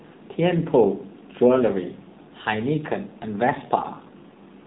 Tianpo Jewellery Heinekein and Vespa